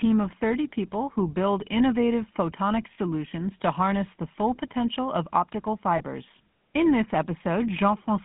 team of 30 people who build innovative photonic solutions to harness the full potential of optical fibers. In this episode, Jean Francois